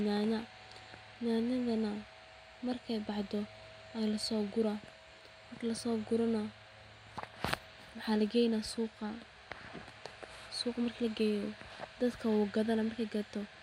nyanya, markeey baxdo waa lasoo guraa, waxaa lageyna suuqa, dadka ayaa gadanaa,